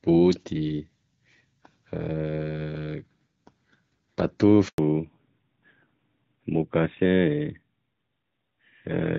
boty, patofo, mokasay,